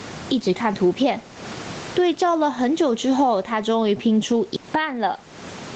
一直看图片，对照了很久之后，他终于拼出一半了。